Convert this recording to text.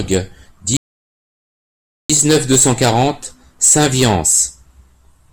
Burg, dix-neuf, deux cent quarante, Saint-Viance